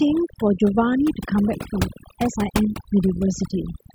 for Jovanni to come back from S I M University